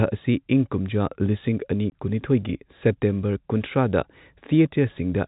ꯑꯁꯤ ꯏꯪ ꯀꯨꯝꯖꯥ ꯂꯤꯁꯤꯡ ꯑꯅꯤ ꯀꯨꯟꯅꯤꯊꯣꯏꯒꯤ ꯁꯦꯞꯇꯦꯝꯕꯔ ꯀꯨꯟꯊ꯭ꯔꯥꯗ ꯊꯤꯌꯦꯇꯔꯁꯤꯡꯗ